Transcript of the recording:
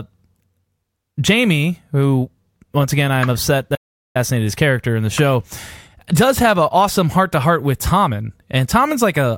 Jaime, who once again I am upset that assassinated his character in the show, does have an awesome heart to heart with Tommen, and Tommen's like a,